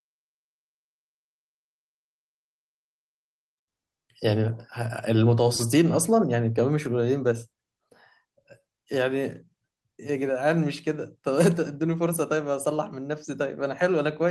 يعني ه- المتوسطين اصلا يعني كمان مش قليلين بس يعني يا جدعان مش كده طب إنت ادوني فرصة طيب اصلح من نفسي طيب انا حلو انا